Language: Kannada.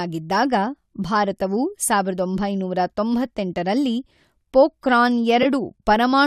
ಪ್ರಧಾನಿಯಾಗಿದ್ದಾಗ, ಭಾರತವು ಸಾವಿರದ ಒಂಬೈನೂರ ತೊಂಬತ್ತೆಂಟರಲ್ಲಿ ಪೋಖ್ರಾನ್-ಎರಡು ಪರಮಾಣು